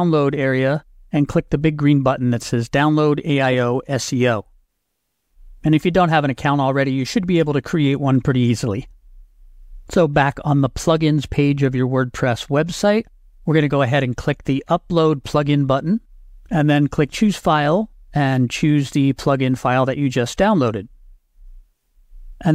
download area and click the big green button that says download AIO SEO. And if you don't have an account already, you should be able to create one pretty easily. So back on the plugins page of your WordPress website, we're going to go ahead and click the upload plugin button and then click choose file and choose the plugin file that you just downloaded and